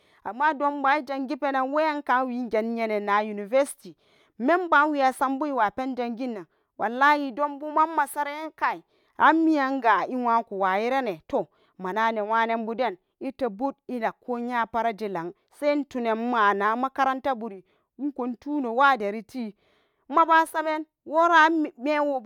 amma donba ijangi penan weyanka wiget yenan na university memba wia sambun iwa pen janginnan wallahi don buma masaranen kai anmiyanga iwakura n wayeranen, toh mana newanen buden itebbu inagku nyapat ejelan sai tunan maran namaka rantaburi, ikun tuno waderiti mabasamen wora amenbwobu